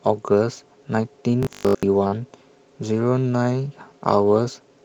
August nineteen forty one Zero nine hours